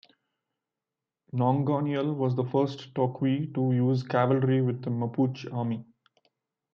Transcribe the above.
Nongoniel was the first Toqui to use cavalry with the Mapuche army.